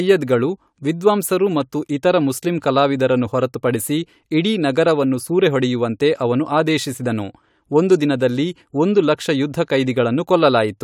ಸೈಯ್ಯದ್ಗಳು, ವಿದ್ವಾಂಸರು ಮತ್ತು ಇತರ ಮುಸ್ಲಿಂ ಕಲಾವಿದರನ್ನು ಹೊರತುಪಡಿಸಿ ಇಡೀ ನಗರವನ್ನು ಸೂರೆಹೊಡೆಯುವಂತೆ ಅವನು ಆದೇಶಿಸಿದನು, ಒಂದು ದಿನದಲ್ಲಿ ಒಂದು ಲಕ್ಷ ಯುದ್ಧ ಕೈದಿಗಳನ್ನು ಕೊಲ್ಲಲಾಯಿತು.